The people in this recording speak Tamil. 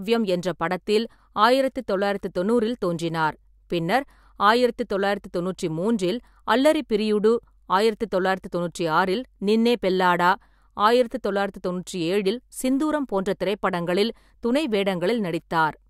என்ற படத்தில் ஆயிரத்து தொள்ளாயிரத்து தொண்ணூறில் தோன்றினார். பின்னர், ஆயிரத்து தொள்ளாயிரத்து தொண்ணூற்றி மூன்றில் அல்லரி பிரியுடு, ஆயிரத்து தொள்ளாயிரத்து தொண்ணூற்றி ஆறில் நின்னே பெல்லாடா, ஆயிரத்து தொள்ளாயிரத்து தொண்ணூற்றி ஏழில் சிந்தூரம் போன்ற திரைப்படங்களில் துணை வேடங்களில் நடித்தார்.